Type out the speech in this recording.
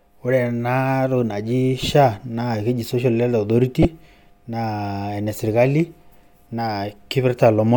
Ore ena toki naji sha ,naa keji social health authority naa ene sirkali naa kipirta ilomon